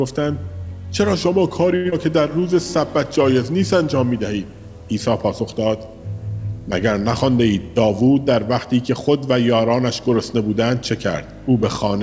گفتند چرا شما کاری را که در روز سبت جایز نیست انجام میدهید عیسی پاسخ داد مگر نخوانده اید داوود در وقتی که خود و یارانش گرسنه بودند چه کرد او به خانه